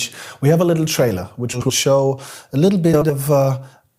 we have a little trailer which will show a little bit of. Uh,